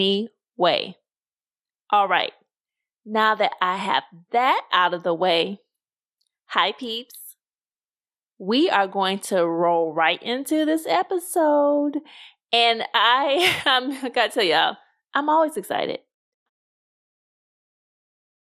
any way. All right, now that I have that out of the way, Hi, peeps. We are going to roll right into this episode. And I, I'm, I gotta tell y'all, I'm always excited. I am always excited to